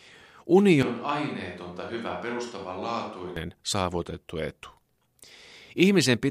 Uni on aineetonta hyvää laatuinen saavutettu etu. Ihmisen